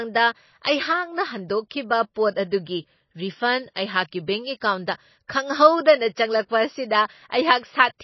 ꯑꯩꯍꯥꯛꯅ ꯍꯗꯣꯛꯈꯤꯕ ꯄꯣꯠ ꯑꯗꯨꯒꯤ ꯔꯤꯐꯟ ꯑꯩꯍꯥꯛꯀꯤ ꯕꯦꯡꯛ ꯑꯦꯀꯥꯎꯟꯗ ꯈꯪꯍꯧꯗꯅ ꯆꯪꯂꯛꯄ ꯑꯁꯤꯗ ꯑꯩꯍꯥꯛ ꯁꯥꯊꯤꯅ